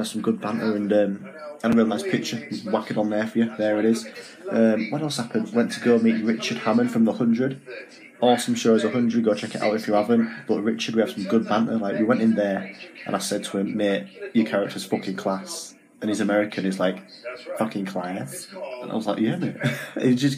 had some good banter and um, and a real nice picture. Whack it on there for you. There it is. Um, what else happened? Went to go meet Richard Harmon from the Hundred. Awesome show as a hundred. Go check it out if you haven't. But Richard, we have some good banter. Like we went in there, and I said to him, "Mate, your character's fucking class." and he's American He's like, right. fucking class. And I was like, yeah, mate. he just